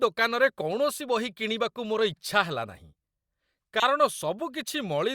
ଦୋକାନରେ କୌଣସି ବହି କିଣିବାକୁ ମୋର ଇଚ୍ଛା ହେଲାନାହିଁ, କାରଣ ସବୁକିଛି